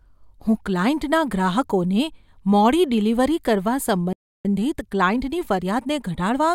હું ક્લાયન્ટના ગ્રાહકોને મોડી ડિલિવરી કરવા સંબંધિત ક્લાયન્ટની ફરિયાદને ઘટાડવા